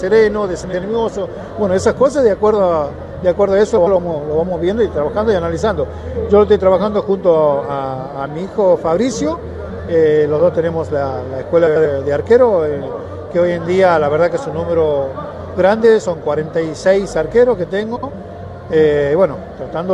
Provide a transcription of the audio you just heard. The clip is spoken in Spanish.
sereno, de ser nervioso. Bueno, esas cosas de acuerdo a, de acuerdo eso lo vamos, lo vamos viendo y trabajando y analizando. Yo lo estoy trabajando junto a, mi hijo Fabricio, eh, los dos tenemos la, escuela de, arquero, eh, que hoy en día la verdad que es un número grande, son 46 arqueros que tengo. Eh, bueno, tratando